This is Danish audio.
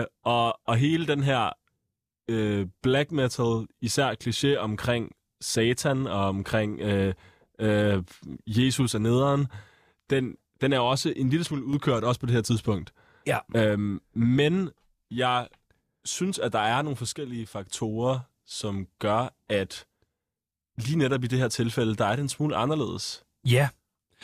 og, og hele den her øh, black metal, især kliché omkring satan og omkring øh, øh, Jesus og nederen, den, den er også en lille smule udkørt, også på det her tidspunkt. Ja. Øhm, men jeg synes, at der er nogle forskellige faktorer, som gør, at lige netop i det her tilfælde, der er det en smule anderledes. Ja,